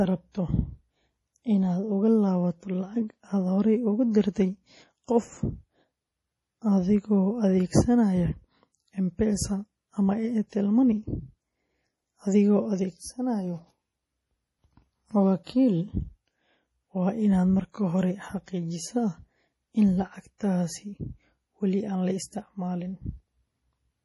rabto inaad uga laabato lacag aad horey ugu dirtay qof adigoo adeegsanaya M-Pesa and Airtel Money adigoo adeegsanaya wakiil, waa inaad marka hore xaqiijisaa in lacagtaasi wali aan la isticmaalin,